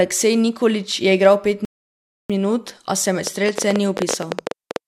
Aleksej Nikolić je igral pet minut, a se med strelce ni vpisal.